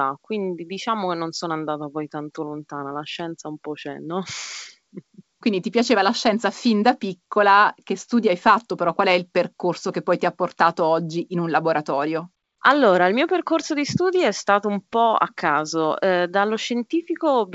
quindi diciamo che non sono andata poi tanto lontana, la scienza un po' c'è, no? Quindi ti piaceva la scienza fin da piccola, che studi hai fatto però? Qual è il percorso che poi ti ha portato oggi in un laboratorio? Allora, il mio percorso di studi è stato un po' a caso, eh, dallo scientifico